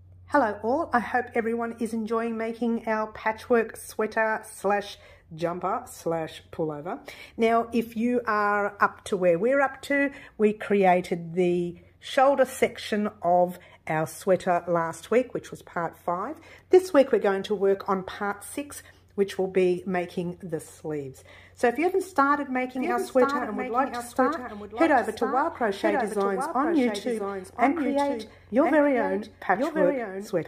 Hello all, I hope everyone is enjoying making our patchwork sweater slash jumper slash pullover. Now, if you are up to where we're up to, we created the shoulder section of our sweater last week, which was part five. This week we're going to work on part six, which will be making the sleeves. So if you haven't started making our sweater and would like to start, head over to Wow! Crochet Designs on YouTube and create your very own patchwork sweater.